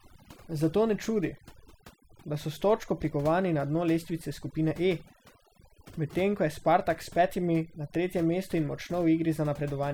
Zato ne čudi, da so s točko prikovani na dno lestvice skupine E, medtem ko je Spartak s petimi na tretjem mestu in močno v igri za napredovanje.